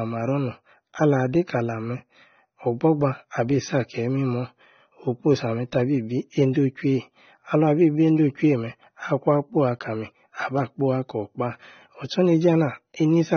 nom alah-dei kalam-meh. ogbogba abí-si-akeyi-emimor. okposi-ameh ta-bī endochwueiyí. aluan-bí-bi-endochui-ueyi meh. akuan kpose akami. aba-kpoi akor-kpa or-tcho-r-neije anah-inisi